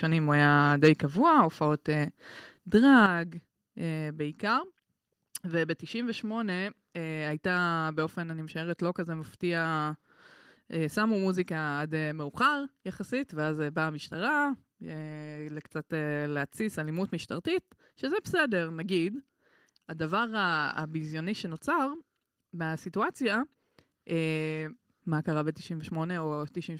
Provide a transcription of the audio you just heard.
הראשונים, הוא היה די קבוע, הופעות דרג בעיקר. וב-98 הייתה, באופן, אני משערת, לא כזה מפתיע... שמו מוזיקה עד מאוחר יחסית, ואז באה המשטרה, אה, לקצת אה, להתסיס אלימות משטרתית, שזה בסדר, נגיד. הדבר הביזיוני שנוצר מהסיטואציה, אה, מה קרה ב-98, או 98